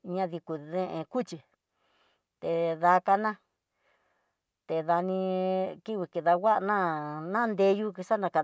ña diko deen cuchi té dakana, te dani kidi tindanguana nandeyu naxana